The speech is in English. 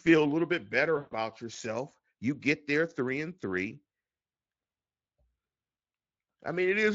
feel a little bit better about yourself. You get there three and three. I mean, it is